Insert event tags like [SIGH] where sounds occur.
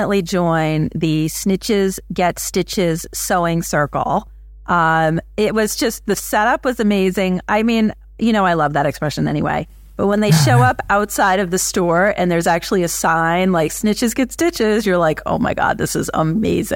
join the Snitches Get Stitches sewing circle. Um, it was just the setup was amazing. I mean, you know, I love that expression anyway. But when they [LAUGHS] show up outside of the store and there's actually a sign like snitches get stitches, you're like, oh my God, this is amazing.